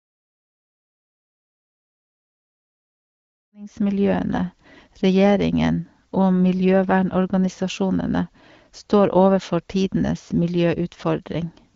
Statoil, forskningsmiljøene, regjeringen og miljøvernorganisasjonene står overfor tidenes miljøutfordring.